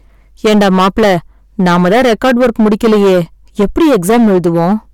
ஏன்டா மாப்ள நாம தான் ரெகார்ட் ஒர்க் முடிக்கலையே எப்டி எக்ஸாம் எழுதுவோம்.